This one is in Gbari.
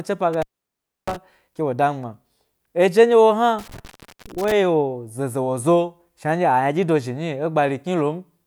chepa ke wo da mi gbma eje ndye hna ye wo zeze wo zo shnandye ayna dyi dozhi nyi e abari pyi lo m